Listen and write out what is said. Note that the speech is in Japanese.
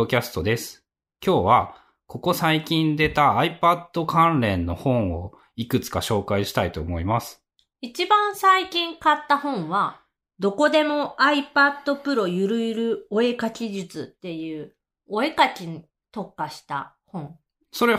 ゴキャストです。今日は、ここ最近出た iPad 関連の本をいくつか紹介したいと思います。一番最近買った本は、どこでも iPad Pro ゆるゆるお絵かき術っていう、お絵かきに特化した本。それ、